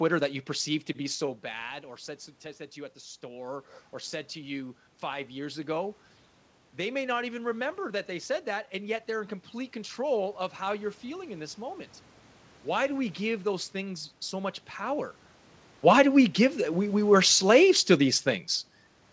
Twitter that you perceived to be so bad or said, said to you at the store or said to you five years ago, they may not even remember that they said that. And yet they're in complete control of how you're feeling in this moment. Why do we give those things so much power? Why do we give that? We, we were slaves to these things.